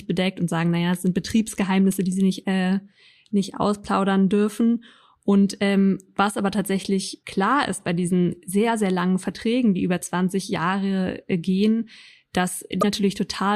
bedeckt und sagen, naja, es sind Betriebsgeheimnisse, die sie nicht, äh, nicht ausplaudern dürfen. Und ähm, was aber tatsächlich klar ist bei diesen sehr, sehr langen Verträgen, die über 20 Jahre äh, gehen, dass die natürlich total